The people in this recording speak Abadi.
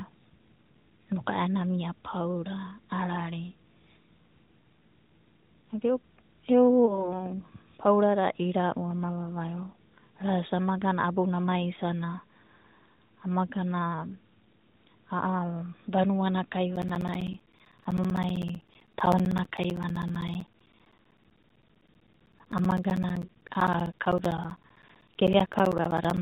inokai a'aenana amia apaura, a rari. Inoku e'u paurada ira'au ama, vavai ro'a, orasa amagana abuna ama isanda, amagana a'a vanuana kaivananai, ama mai taon kaivananai, ama gana a'a kauda ge veakauro'a a'ada ama